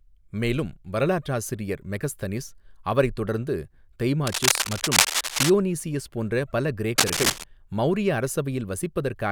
மேலும் வரலாற்றாசிரியர் மெகஸ்தனிஸ், அவரைத் தொடர்ந்து தெய்மாச்சுஸ் மற்றும் தியோனீசியஸ் போன்ற பல கிரேக்கர்கள், மௌரிய அரசவையில் வசிப்பதற்காக